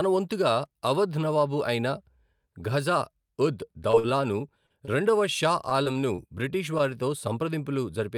వంతుగా అవధ్ నవాబు అయిన షుజా ఉద్ దౌలాను, రెండవ షా ఆలంను బ్రిటిష్ వారితో సంప్రదింపులు